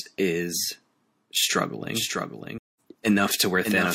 is struggling? enough to where Thanos